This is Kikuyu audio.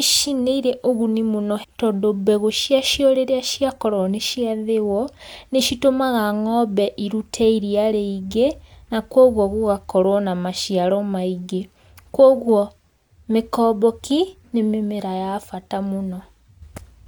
ici nĩ ire na uguni mũno tondũ mbegu ciacio rĩrĩa ciakorwo nĩciathĩĩo nĩcitumaga ng'ombe ĩrute iria rĩingĩ, na kogũo gũgakorwo na maciaro maingĩ kogũo mikomboki nĩ mimera ya bata muno.